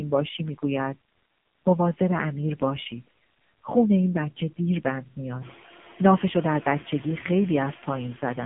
باشی میگوید مواظب امیر باشید. خون این بچه دیر بند میاد. نافشو در بچگی خیلی از پایین زدن.